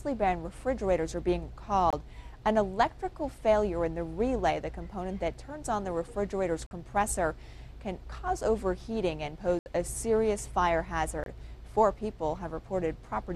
brand refrigerators are being recalled. An electrical failure in the relay, the component that turns on the refrigerator's compressor, can cause overheating and pose a serious fire hazard. Four people have reported property